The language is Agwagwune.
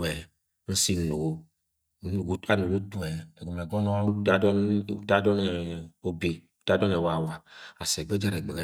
ye nsi nugo nugo anugo utu-e egono egono uto adom, uto adom ne ubi uto adom nẹ wa-wa asi ẹgbe ejara egbe ge